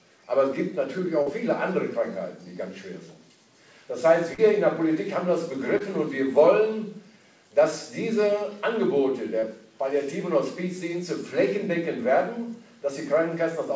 Aber es gibt natürlich auch viele andere Krankheiten, die ganz schwer sind. Das heißt, wir in der Politik haben das begriffen und wir wollen, dass diese Angebote der palliativen Hospizdienste flächendeckend werden, dass die Krankenkassen das